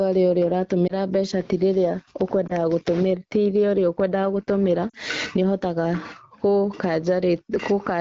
rĩa ũrĩa ũratũmĩra mbeca ti rĩorĩa ũkwendaga gũtũmĩra nĩũhotaga gũkanja,